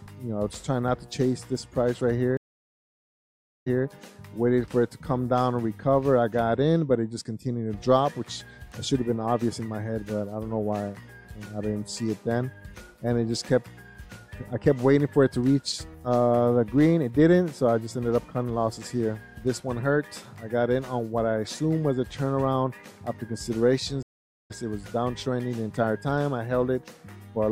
you know, I was trying not to chase this price right here. Waited for it to come down and recover. I got in, but it just continued to drop, which should have been obvious in my head, but I don't know why I didn't see it then. And it just kept, I kept waiting for it to reach uh, the green. It didn't, so I just ended up cutting losses here. This one hurt. I got in on what I assumed was a turnaround. After considerations, it was downtrending the entire time. I held it for a